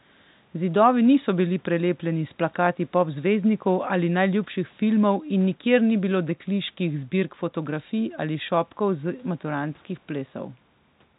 Zidovi niso bili prelepljeni s plakati pop zvezdnikov ali najljubših filmov in nikjer ni bilo dekliških zbirk fotografij ali šopkov z maturantskih plesov.